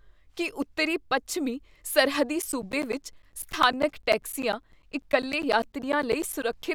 ਕੀ ਉੱਤਰੀ ਪੱਛਮੀ ਸਰਹੱਦੀ ਸੂਬੇ ਵਿੱਚ ਸਥਾਨਕ ਟੈਕਸੀਆਂ ਇਕੱਲੇ ਯਾਤਰੀਆਂ ਲਈ ਸੁਰੱਖਿਅਤ